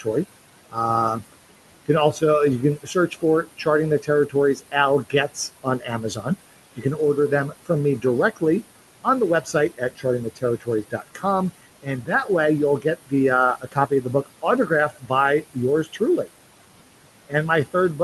Uh, you can also you can search for charting the territories al Getz on amazon you can order them from me directly on the website at chartingtheterritories.com. And that way you'll get the uh, a copy of the book autographed by yours truly. And my third book, which